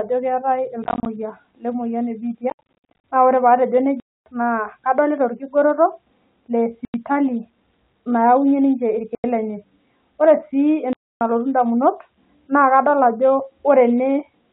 ajo keetae iltomoyia lemoyian e biitia naa ore pee atejo nejia naa kadolita orgigeroto Le sipitali , ore sii enkae naa kadol ajo ore ene